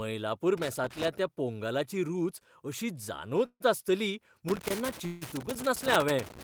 मईलापूर मेसांतल्या त्या पोंगलाची रूच अशी जानोत आसतली म्हूण केन्ना चिंतूंकच नाशिल्लें हांवें.